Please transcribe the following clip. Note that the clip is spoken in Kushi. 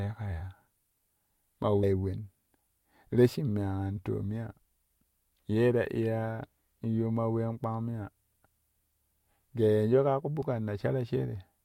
ka yaa ma wiyaai wen reshin me an foom ya? Ye ta iya yuuma ween kpakum ya? Gee yanju kaa ƙuɓuk anasara she te